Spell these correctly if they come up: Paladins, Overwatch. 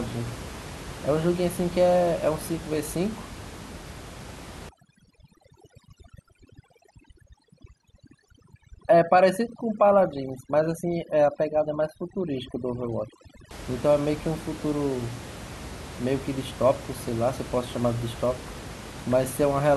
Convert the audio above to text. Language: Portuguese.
Paladins. É um joguinho assim que é, é um cinco v cinco. É parecido com Paladins, mas assim, é, a pegada é mais futurística do Overwatch. Então é meio que um futuro meio que distópico, sei lá se eu posso chamar de distópico, mas é uma